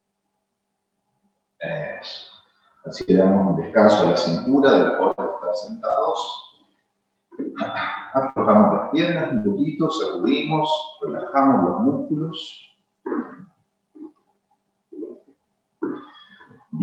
Eso. Así le damos un descanso a la cintura de la de estar sentados. Aflojamos las piernas un poquito, sacudimos, relajamos los músculos.